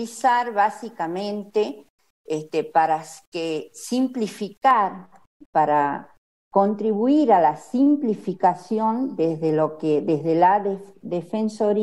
básicamente este, para que simplificar, para contribuir a la simplificación desde lo que desde la defensoría